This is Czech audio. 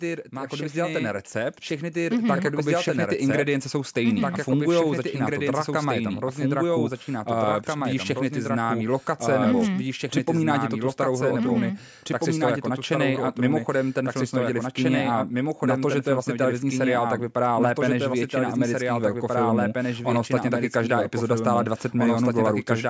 má všechny, všechny ty, jako kdyby dělal ten recept, mm-hmm. tak by všechny ty ingredience jsou stejný a fungují. Začíná to drakama, je tam hrozně draků, uh, vidíš všechny ty známé lokace nebo mm-hmm připomíná ti to tu starou hru o trůny, tak jsi z toho jako nadšený. A mimochodem, ten film jsme viděli v kině a na to, že to je vlastně televizní seriál, tak vypadá lépe než většina amerických velkofilmů. Ono ostatně taky každá epizoda stála 20 milionů dolarů, což